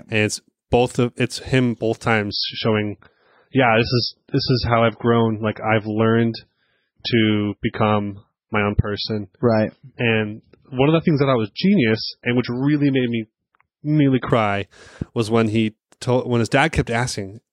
And it's both of it's him both times showing yeah, this is this is how I've grown. Like I've learned to become my own person. Right. And one of the things I thought was genius and which really made me nearly cry was when he told when his dad kept asking,